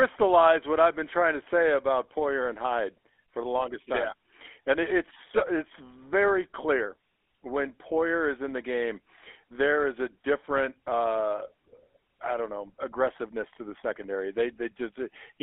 crystallized what I've been trying to say about Poyer and Hyde for the longest time. Yeah. And it, it's it's very clear when Poyer is in the game, there is a different uh I don't know, aggressiveness to the secondary. They they just uh,